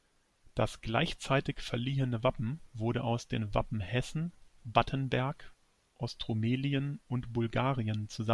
Das gleichzeitig verliehene Wappen wurde aus den Wappen Hessen, Battenberg, Ostrumelien und Bulgarien